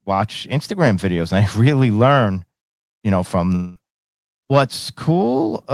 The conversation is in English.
watch Instagram videos and I really learn, you know, from What's cool